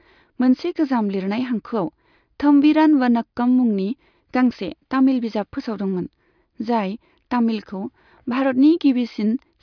मोनसे गोजाम लिरनाय हांखोआव 'थम्बीरान वनक्कम' मुंनि गांसे तामिल बिजाब फोसावदोंमोन, जाय तामिलखौ भारतनि गिबिसिन